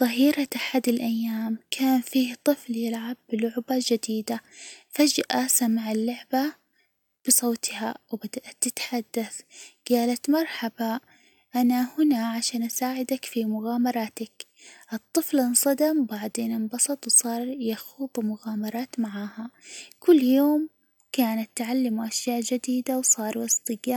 ظهيرة أحد الأيام كان في طفل يلعب بلعبة جديدة، فجأه سمع اللعبة بصوتها تتحدث، جالت مرحباً أنا هنا عشان أساعدك في مغامراتك ، فالطفل انصدم، بعدين إنبسط، و صار يخوض بمغامرات معاها ، كل يوم كانت تعلمه أشياء جديدة، و صاروا أصدجاء